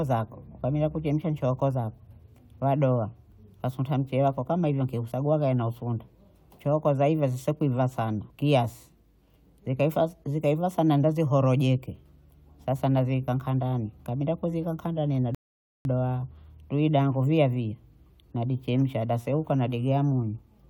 zako, kabinda kuchemsha nchooko zako wadoha, wasunta mcheye wako kama hivyo nikiusaguaga nauhusunta, chooko zaiva zisha kuiva sana kiasi, zikaiva si- zikaiva sana nenda zihorojeke, sasa nazieka nkandani, nkabinda kuzieka nkandani nadoha tui dangu viyaviya nadichemsha nadiseuka nadigea munyu